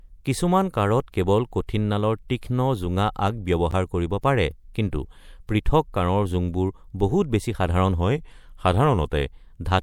কিছুমান কাঁড়ত কেৱল কঠিন নালৰ তীক্ষ্ণ জোঙা আগ ব্যৱহাৰ কৰিব পাৰে, কিন্তু পৃথক কাঁড়ৰ জোংবোৰ বহুত বেছি সাধাৰণ হয়, সাধাৰণতে